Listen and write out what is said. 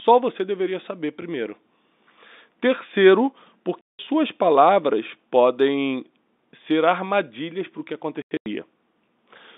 só você deveria saber primeiro. Terceiro, porque suas palavras podem ser armadilhas para o que aconteceria.